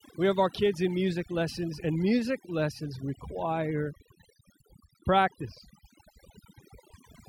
We have our kids in music lessons, and music lessons require practice.